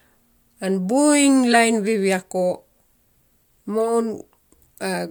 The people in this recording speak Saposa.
an buiny lain viviako, moun,